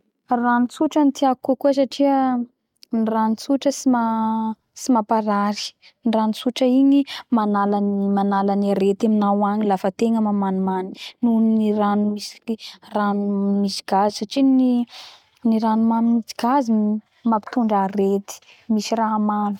Rano tsotra ny tiako kokoa satria ny rano tsotra tsy ma tsy maparary ny rano tsotra igny i manala ny arety aminao agny lafa ategna mamanimany noho ny ny rano misy rano misy gaz satria ny rano mamy misy gaz mapitondra arety misy raha mamy